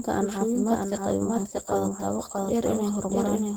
Bulshooyinka aan caafimaadka qabin waxay ku qaadataa waqti dheer inay